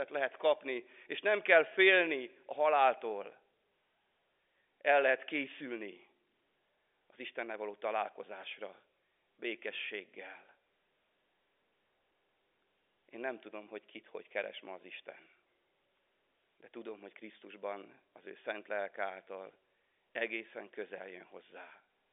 lehet kapni, és nem kell félni a haláltól. El lehet készülni az Istennel való találkozásra, békességgel. Én nem tudom, hogy kit hogy keres ma az Isten. De tudom, hogy Krisztusban az ő szent lelk által egészen közel jön hozzá.